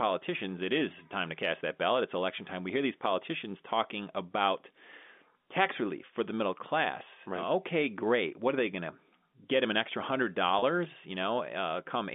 politicians, it is time to cast that ballot, it's election time. We hear these politicians talking about tax relief for the middle class. Right. okay, great. What are they going to get him an extra hundred dollars, you know, uh, come